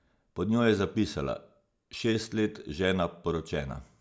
Pod njo je zapisala: ''Šest let žena poročena!